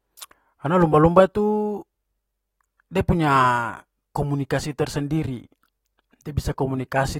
karena lumba-lumba tu da punya komunikasi tersendiri. Dia bisa komunikasi